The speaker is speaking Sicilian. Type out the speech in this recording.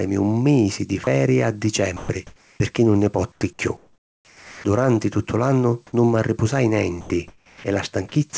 un misi di feri a dicembri, pirchì nun nni potti chiù. Duranti tuttu l’annu nun m'arripusai nenti e la stanchizza